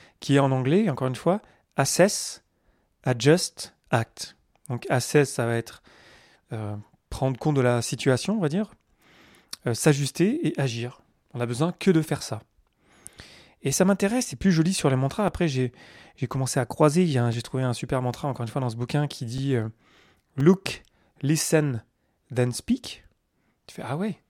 qui est en anglais, encore une fois, assess, adjust, act. Donc assess, ça va être prendre compte de la situation, on va dire, s'ajuster et agir. On n'a besoin que de faire ça. Et ça m'intéresse, c'est plus joli sur les mantras. Après, j'ai commencé à croiser, j'ai trouvé un super mantra, encore une fois, dans ce bouquin qui dit Look, listen, then speak. Tu fais Ah ouais,